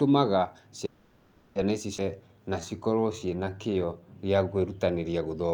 ũtũmaga ciana ici na cikorũo ci na kĩo gĩa kwĩrutanĩria gũthoma